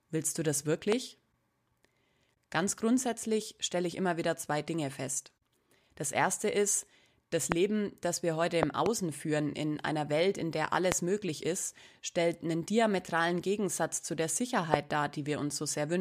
Willst du das wirklich? Ganz grundsätzlich stelle ich immer wieder zwei Dinge fest. Das erste ist, das Leben, das wir heute im Außen führen, in einer Welt, in der alles möglich ist, stellt einen diametralen Gegensatz zu der Sicherheit dar, die wir uns so sehr